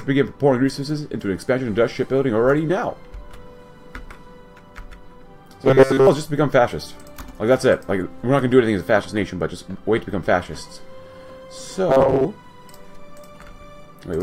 should begin pouring resources into an expansion of Dutch shipbuilding already now. So I guess the goal is just to become fascist. Like, that's it. Like, we're not going to do anything as a fascist nation, but just wait to become fascists. So... Wait, what